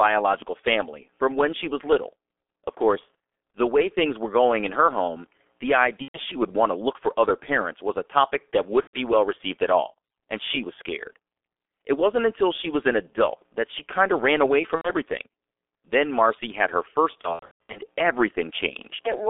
biological family from when she was little. Of course, the way things were going in her home, the idea she would want to look for other parents was a topic that wouldn't be well received at all, and she was scared. It wasn't until she was an adult that she kind of ran away from everything. Then Marcie had her first daughter, and everything changed. It